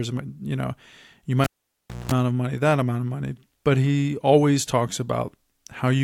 it might, you know, you might amount of money, that amount of money. But he always talks about how you